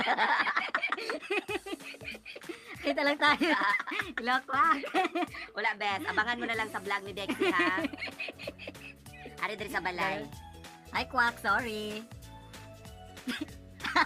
Kita lang tayo. Lokwak. Wala, Bes. Abangan mo na lang sa vlog ni Dexy, ha? Ari diri sa balay. Ay, kwak. Sorry. oh,